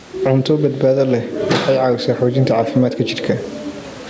Cunto badbaado leh waxay caawisaa xoojinta caafimaadka jidhka.